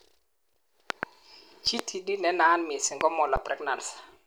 GTD nenaat missing ko molar pregnancy